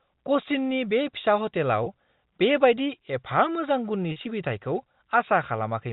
कचिन्नि बे फिसा हटेलाव बे बायदि एफा मोजां गुननि सिबिथाइखौ आसा खालामाखैमोन।